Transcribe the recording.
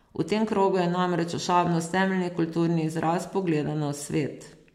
V tem krogu je namreč ošabnost temeljni kulturni izraz pogleda na svet.